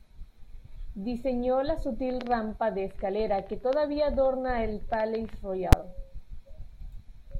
Diseñó la sutil rampa de escalera que todavía adorna el Palais Royal.